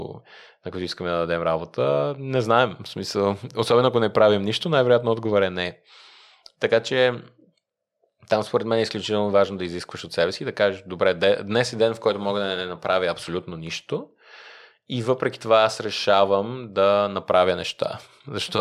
на които искаме да дадем работа? Не знаем. В смисъл, особено ако не правим нищо, най-вероятно отговор е не. Така че там според мен е изключително важно да изискваш от себе си, да кажеш, добре, днес е ден, в който мога да не направя абсолютно нищо и въпреки това аз решавам да направя неща, защото